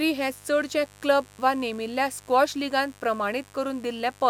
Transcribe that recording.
हें चडशें क्लब वा नेमिल्ल्या स्क्वॉश लीगान प्रमाणीत करून दिल्लें पद.